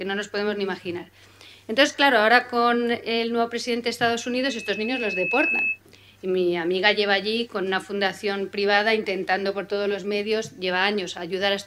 no nos podemos ni imaginar. Entonces, claro, ahora con el nuevo presidente de Estados Unidos estos niños los deportan mi amiga lleva allí con una fundación privada intentando por todos los medios, lleva años, ayudar a